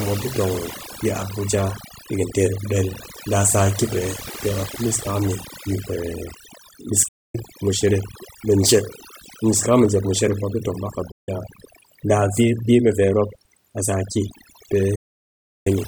mop dɨ tong yi abuja, dikin teer ku del na sa ki pe, pe mop pe miskakam di yi miskakam mushere, mɨ jep, miskakam mɨ jep mɨshere ku mop dɨ tong bak abuja, naan pe iko mop, a sa ki pe dee ni.